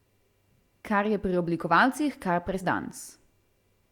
Kar je pri oblikovalcih kar presedans.